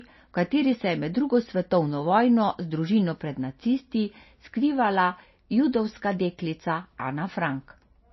v kateri se je med drugo svetovno vojno z družino pred nacisti skrivala judovska deklica Ana Frank.